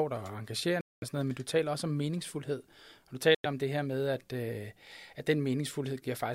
og engagerende og sådan noget, men du taler også om meningsfuldhed. Og du taler om det her med, at, øh, at den meningsfuldhed giver faktisk